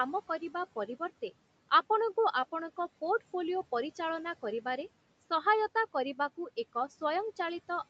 କାମ କରିବା ପରିବର୍ତ୍ତେ, ଆପଣଙ୍କୁ ଆପଣଙ୍କ ପୋର୍ଟଫୋଲିଓ ପରିଚାଳନା କରିବାରେ ସହାୟତା କରିବାକୁ ଏକ ସ୍ୱୟଂଚାଳିତ